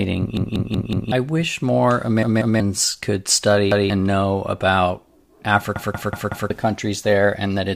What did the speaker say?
You know, I, I wish more Americans could study and know about Africa and the countries there, and that